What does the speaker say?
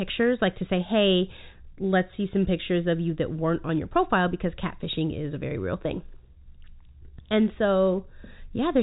pictures, like to say, "Hey, let's see some pictures of you that weren't on your profile because catfishing is a very real thing." And so yeah, there's